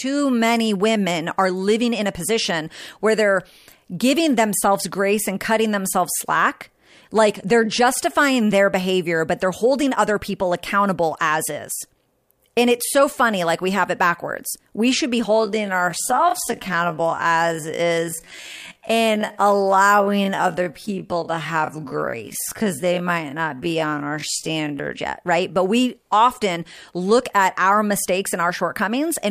too many women are living in a position where they're giving themselves grace and cutting themselves slack. Like they're justifying their behavior, but they're holding other people accountable as is. And it's so funny, like we have it backwards. We should be holding ourselves accountable as is and allowing other people to have grace because they might not be on our standard yet, right? But we often look at our mistakes and our shortcomings and